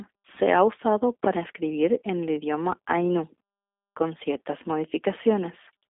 se ha usado para escribir en el idioma ainu, con ciertas modificaciones.